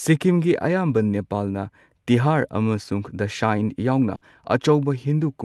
ꯁꯤꯛꯀꯤꯝꯒꯤ ꯑꯌꯥꯝꯕ ꯅꯦꯄꯥꯜꯅ ꯇꯤꯍꯥꯔ ꯑꯃꯁꯨꯡ ꯗꯁꯥꯏꯟ ꯌꯥꯎꯅ ꯑꯆꯧꯕ ꯍꯤꯟꯗꯨ